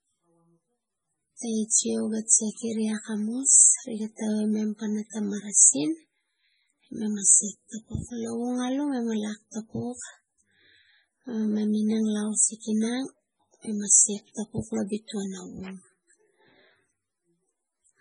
tang heo ga check iri kamus ga tavai mem pana marasin e lovung alu mema lak tapuk mem minang e rik inang mema siak tapuk lo lui.